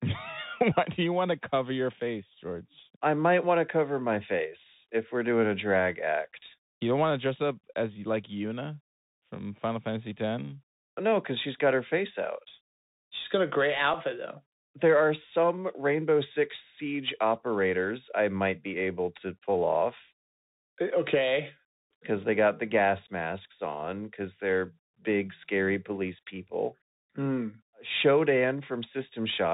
why do you want to cover your face, George? I might want to cover my face if we're doing a drag act. You don't want to dress up as like Yuna from Final Fantasy X? No, because she's got her face out. She's got a great outfit though. There are some Rainbow Six Siege operators I might be able to pull off. Eh, okay. Because they got the gas masks on, because they're big, scary police people. Mm. Shodan from System Shock